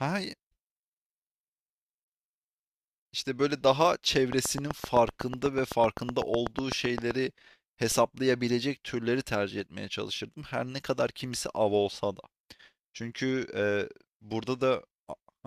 ha İşte böyle daha çevresinin farkında ve farkında olduğu şeyleri hesaplayabilecek türleri tercih etmeye çalışırdım. Her ne kadar kimisi av olsa da. Çünkü e, burada da